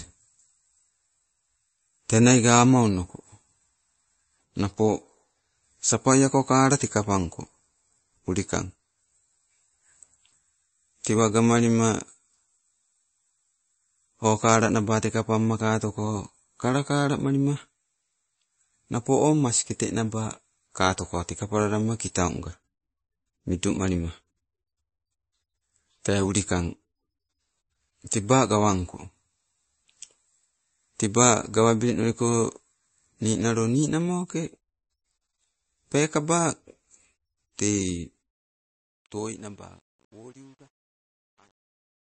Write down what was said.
tenai gawama onoko. Napo sapiako kala teka ponk, ulikang. Tewa gamalims, o kalanaba teka pamma katoko, kalakala malima napo o maskeeteba katoko teka palalama kitau nga, midumalima. Tee ulikang, teba gawanko. teba gawa bilinoliko ninalo ninamoke, peekaba tei, toi naba woliula andu.